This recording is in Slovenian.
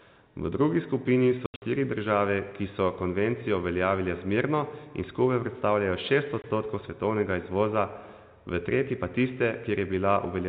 V drugi skupini so štiri države, ki so konvencijo uveljavile zmerno in skupaj predstavljajo šest odstotkov svetovnega izvoza, v tretji pa tiste, kjer je bila